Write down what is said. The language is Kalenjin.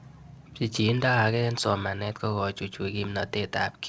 Pichindo ag'e eng' somanet ko kochuchuch kimnatet ab